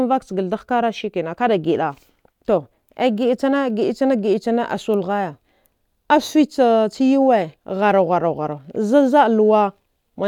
thgh kara ski ka da gida ti gida chcana gida cana gida cana ka da sulhal za fici yuwe, haru haru a za zga luwa